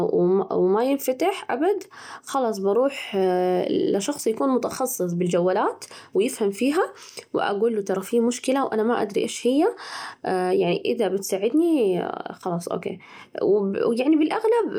و ما وما ينفتح أبد، خلاص بروح لشخص يكون متخصص بالجوالات ويفهم فيها، وأجول له ترى في مشكلة وأنا ما أدري إيش هي، يعني إذا يساعدني خلاص أوكي، ويعني بالاغلب